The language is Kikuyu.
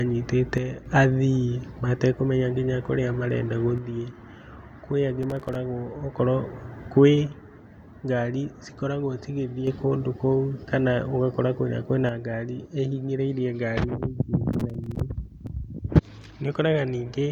manyitĩte athiĩ matekũmenya nginya kũrĩa marenda gũthiĩ. Kwĩ angĩ makoragwo okorwo nĩ ngari cikoragwo cigĩthiĩ kũndũ kũu kana ũgakora kũu kwĩna ngari ĩhinyĩrĩirie ngari ingĩ. Nĩũkoraga nyingĩ